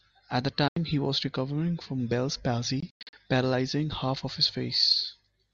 At the time he was recovering from bell's palsy, paralysing half of his face.